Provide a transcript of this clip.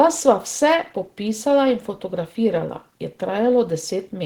Da sva vse popisala in fotografirala, je trajalo deset